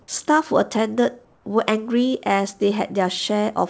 staff who attended were angry as they had their share of